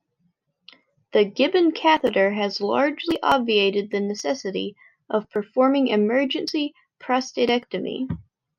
The Gibbon catheter has largely obviated the necessity of performing emergency prostatectomy.